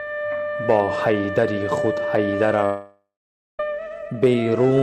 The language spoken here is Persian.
با حیدر خود حیدرم بیرون